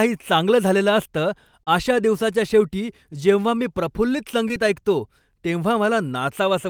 काही चांगलं झालेलं असतं अशा दिवसाच्या शेवटी जेव्हा मी प्रफुल्लित संगीत ऐकतो, तेव्हा मला नाचावंसं